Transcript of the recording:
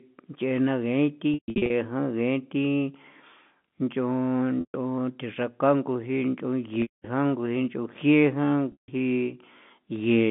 nch'e na ngain thi 'ien jan ngee thi nch'on nch'on thi xrakangujii nch'on 'ie jan nguji nch'on 'ie jan ngu jii yen